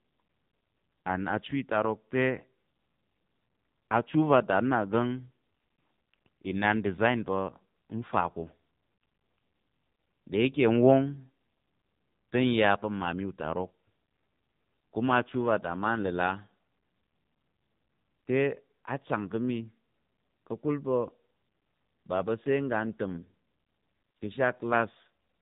and achu itarok va ta na gən inan designed pa̱ n fa ko. de ike n wong te n ya pa̱ mma utarok kuma achu va ta mma ka̱ nləla te chang ká̱ mi ka̱kul. ba pa̱ sai n ga ntəm ka̱ ashe aclass